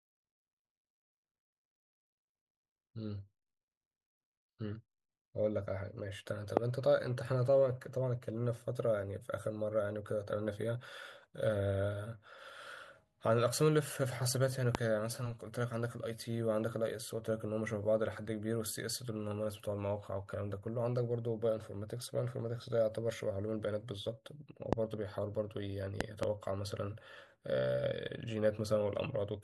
أمم، أمم. أقول لك على حاجة ماشي تمام طب أنت طبعا أنت إحنا طبعا طبعا اتكلمنا في فترة يعني في آخر مرة يعني وكده اتكلمنا فيها آه، عن الأقسام اللي في في حاسبات يعني وكده يعني مثلا قلت لك عندك الاي تي وعندك الاي اس قلت لك إن هم شبه بعض لحد كبير والسي اس دول إن هم الناس بتوع المواقع والكلام ده كله عندك برضه باي انفورماتكس باي انفورماتكس ده يعتبر شبه علوم البيانات بالظبط وبرضه بيحاول برضه يعني يتوقع مثلا آه، الجينات مثلا والأمراض